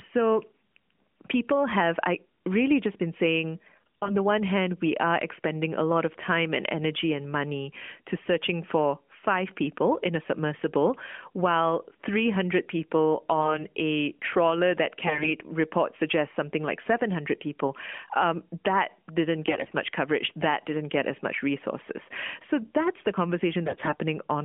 so people have I, really just been saying, on the one hand, we are expending a lot of time and energy and money to searching for five people in a submersible, while 300 people on a trawler that carried reports suggest something like 700 people. Um, that didn't get as much coverage, that didn't get as much resources. So that's the conversation that's happening